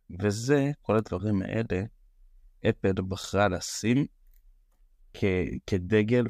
וזה, כל הדברים האלה, אפל בחרה לשים כ- כדגל